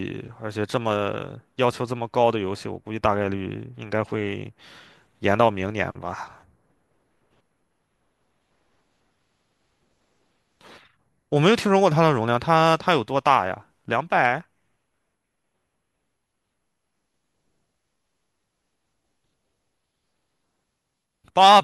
而且这么要求这么高的游戏，我估计大概率应该会延到明年吧。我没有听说过它的容量，它它有多大呀？两百、八